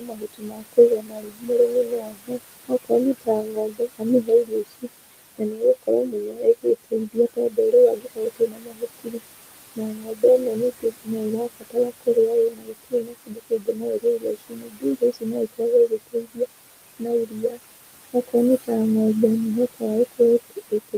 mahuti ma kũigana-rĩ mũrĩmi no ahe okorwo nĩta ng'ombe, amĩhe irio ici na nĩgũkorwo mũno igĩgĩteithia tondũ rĩu angĩgĩkorwo gũtirĩ na mahuti-rĩ na ng'ombe ĩno ningĩ no ĩrabatara kũríĩ-ĩ na gũtirĩ na kĩndũ kĩngĩ no ĩrĩe irio ici. Ningĩ irio ici no igĩkoragwo igĩteithia na iriia, okorwo nĩta ng'ombe nĩĩhotaga gũkorwo ĩkĩruta